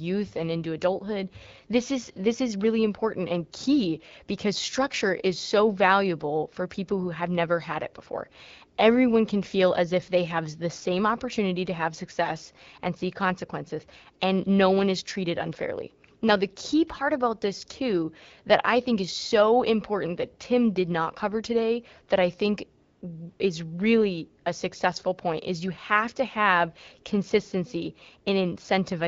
youth and into adulthood. This is this is really important and key because structure is so valuable for people who have never had it before everyone can feel as if they have the same opportunity to have success and see consequences, and no one is treated unfairly. Now, the key part about this, too, that I think is so important that Tim did not cover today, that I think is really a successful point, is you have to have consistency in incentivization,